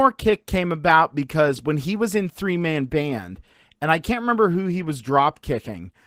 kick came about because when he was in three man band, and I can't remember who he was drop kicking,